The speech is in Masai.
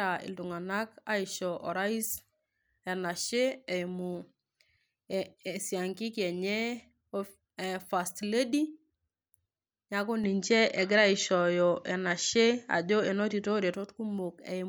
iltung'ana aisho orais enashe eimu esiankiki enye e first lady neaku ninche egira aishooyo enashe ajo enotita iretot kumok